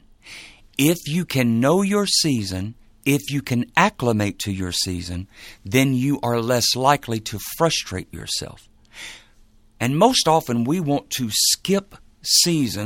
If you can know your season, if you can acclimate to your season, then you are less likely to frustrate yourself. And most often, we want to skip seasons